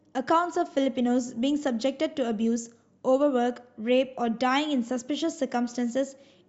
accounts of Filipinos being subjected to abuse overwork rape or dying in suspicious circumstances